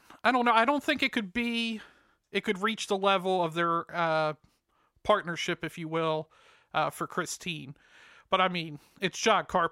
I don't know I don't think it could be it could reach the level of their uh, partnership, if you will, uh, for Christine. But I mean, it's John Carpenter,